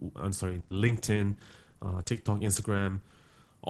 I'm sorry, LinkedIn, uh, TikTok, Instagram,